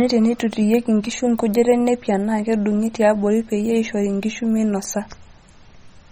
teneitotiyieki nkishu enkujita enepia naa kedungi tiabori peyie eishori nkishu meinosaa.